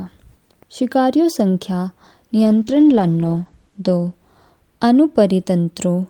शिकारियु संख्या नियंत्रण लानलान दो अनु परितंत्ररू